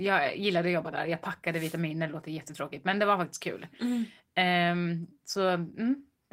jag gillade att jobba där. Jag packade vitaminer, det låter jättetråkigt men det var faktiskt kul. Eh, så mm,